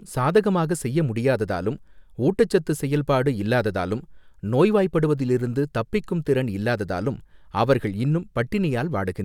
சாதகமாக செய்ய முடியாததாலும், ஊட்டச்சத்து செயல்பாடு இல்லாததாலும், நோய்வாய்ப்படுவதிலிருந்து தப்பிக்கும் திறன் இல்லாததாலும் அவர்கள் இன்னும் பட்டினியால்